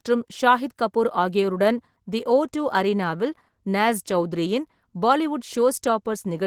மற்றும் ஷாகித் கபூர் ஆகியோருடன் the O two அரினாவில் நாஸ் சவுத்ரியின் பாலிவுட் ஷோஸ்டாப்பர்ஸ்